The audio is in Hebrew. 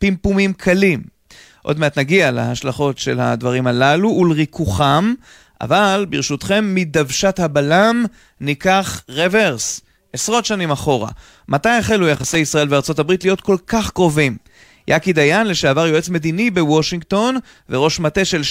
בפימפומים קלים, עוד מעט נגיע להשלכות של הדברים הללו ולריכוכם, אבל ברשותכם, מדוושת הבלם ניקח רוורס, עשרות שנים אחורה. מתי החלו יחסי ישראל וארצות הברית להיות כל כך קרובים? יקי דיין, לשעבר יועץ מדיני בוושינגטון וראש מטה של